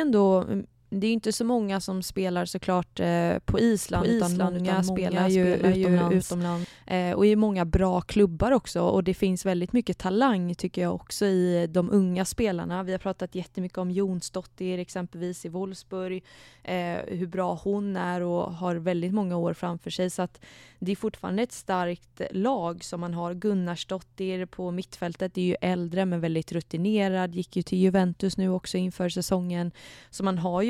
ändå mm, det är ju inte så många som spelar såklart eh, på Island utan många spelar ju utomlands. Eh, och i många bra klubbar också och det finns väldigt mycket talang tycker jag också i de unga spelarna. Vi har pratat jättemycket om Jonsdottir exempelvis i Wolfsburg, eh, hur bra hon är och har väldigt många år framför sig så att det är fortfarande ett starkt lag som man har. Gunnarsdottir på mittfältet är ju äldre men väldigt rutinerad, gick ju till Juventus nu också inför säsongen. Så man har ju